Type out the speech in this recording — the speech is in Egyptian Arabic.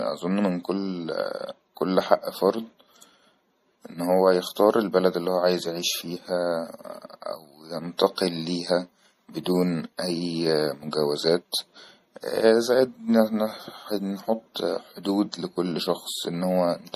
اظن من كل حق فرض انه يختار البلد اللي هو عايز يعيش فيها او ينتقل ليها بدون اي مجاوزات اذا قد نح- نحط حدود لكل شخص انه هو انت